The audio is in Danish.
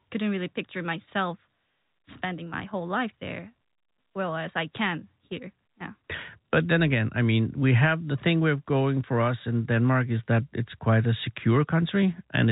couldn't really picture myself spending my whole life there, well as I can here. Yeah. But then again, I mean, we have the thing we are going for us in Denmark is that it's quite a secure country and